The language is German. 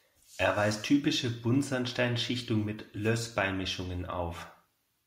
Er weist typische Buntsandstein-Schichtung mit Löß-Beimischungen auf.